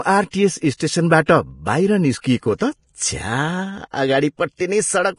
MRTS स्टेसनबाट बाहिर निस्किएको त छ्या अगाडिपट्टि नै सडकमा